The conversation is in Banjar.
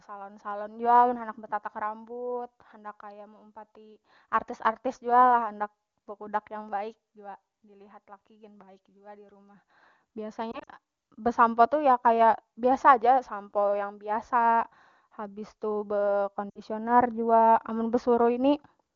salon- salon jua amun handak betatak rambut, handak kaya meumpati artis- artis jua lah handak bekudak yang baik jua dilihat laki gin baik jua di rumah biasanya besampo tu ya kaya biasa ja sampo yang biasa habis tu be kondisioner jua amun besurui ni